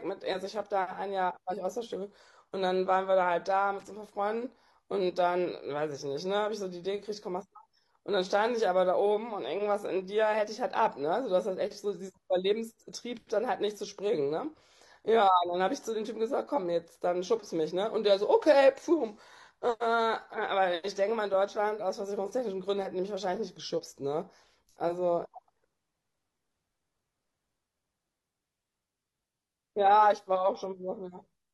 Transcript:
mit, also ich habe da ein Jahr, war ich Austauschschülerin und dann waren wir da halt da mit so ein paar Freunden und dann, weiß ich nicht, ne, habe ich so die Idee gekriegt, komm, mach's mal. Und dann stand ich aber da oben und irgendwas in dir hätte ich halt ab, ne, also du hast halt echt so diesen Überlebenstrieb, dann halt nicht zu springen, ne. Ja, und dann habe ich zu dem Typen gesagt, komm, jetzt, dann schubst mich, ne, und der so, okay, pfum. Äh, aber ich denke mal, in Deutschland, aus versicherungstechnischen Gründen, hätten die mich wahrscheinlich nicht geschubst, ne, also, ja, ich war auch schon besoffen, ja.